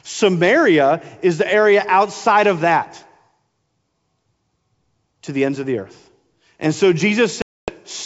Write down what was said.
Samaria is the area outside of that to the ends of the earth. And so Jesus